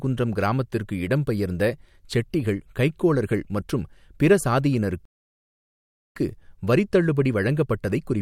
கிராமத்திற்கு இடம் பெயர்ந்த செட்டிகள் கைக்கோளர்கள் மற்றும் பிற சாதியினர்க்கு வரித்தள்ளுபடி வழங்கப்பட்டதைக்